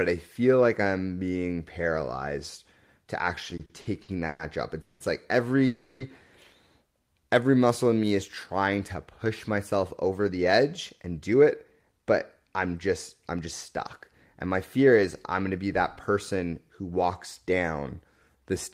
but I feel like I'm being paralyzed to actually taking that jump. It's like every every muscle in me is trying to push myself over the edge and do it, but I'm just I'm just stuck. And my fear is I'm going to be that person who walks down the